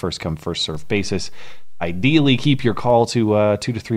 first come, first serve basis. Ideally, keep your call to uh, two to three